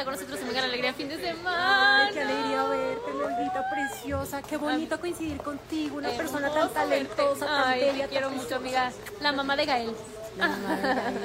con nosotros en Mega Alegría fin de semana. Ay, qué alegría verte, Lolita preciosa. Qué bonito coincidir contigo, una persona tan talentosa, Ay, Te quiero mucho, amiga. La mamá de Gael. La mamá de Gael.